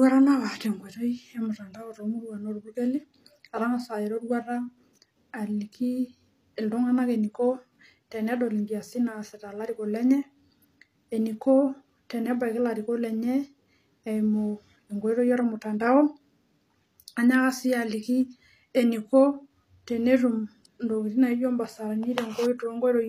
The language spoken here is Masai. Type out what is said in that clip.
nawa tenkoitoi e mtandao tomuruan orpukeli atang'asa aya eroruata aliki iltung'anak eniko tenedol inkiasin naasita ilarikok lenye eniko tenebaiki ilarikok lenye eimu enkoitoi ormutandao anyaka sii aliki eniko tenetum intokitin naijio imbasarini tenko tonkoitoi